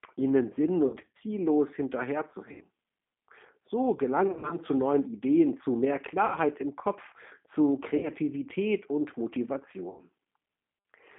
ihnen sinn- und ziellos hinterherzuhängen. So gelange man zu neuen Ideen, zu mehr Klarheit im Kopf, zu Kreativität und Motivation.